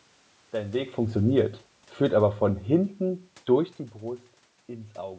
Dein Weg funktioniert, führt aber von hinten durch die Brust ins Auge.